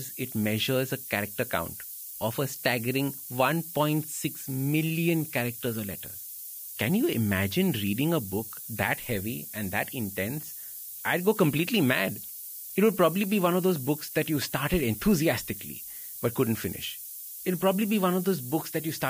it measures a character count of a staggering 1.6 million characters or letters. Can you imagine reading a book that heavy and that intense? I'd go completely mad. It would probably be one of those books that you started enthusiastically but couldn't finish. it would probably be one of those books that you